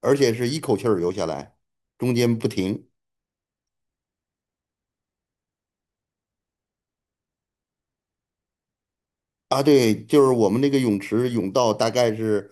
而且是一口气儿游下来，中间不停。啊，对，就是我们那个泳池泳道大概是